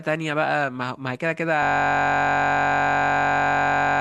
تانية بقى ما ما هي كده كده